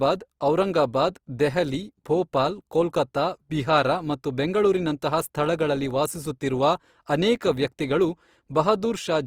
ಔರಂಗಾಬಾದ್, ದೆಹಲಿ, ಭೋಪಾಲ್, ಕೋಲ್ಕತಾ, ಬಿಹಾರ ಮತ್ತು ಬೆಂಗಳೂರಿನಂತಹ ಸ್ಥಳಗಳಲ್ಲಿ ವಾಸಿಸುತ್ತಿರುವ ಅನೇಕ ವ್ಯಕ್ತಿಗಳು ಬಹಾದುರ್ ಷಾ